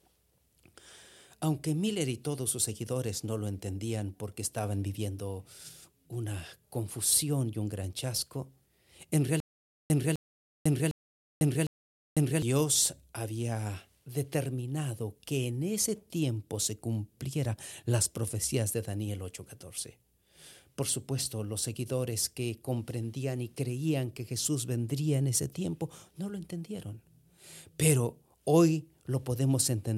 Aunque Miller y todos sus seguidores no lo entendían porque estaban viviendo una confusión y un gran chasco, en realidad Dios había determinado que en ese tiempo se cumpliera las profecías de Daniel 8:14. Por supuesto, los seguidores que comprendían y creían que Jesús vendría en ese tiempo no lo entendieron. Pero hoy lo podemos